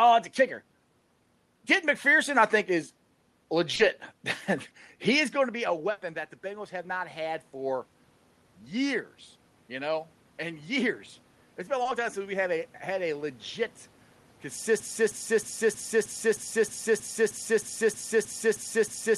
oh, it's a kicker. Getting McPherson, I think, is legit. he is going to be a weapon that the Bengals have not had for years, you know, and years. It's been a long time since we had a had a legit consistent